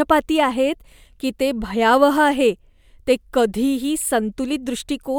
पक्षपाती आहेत, की ते भयावह आहे. ते कधीही संतुलित दृष्टिकोन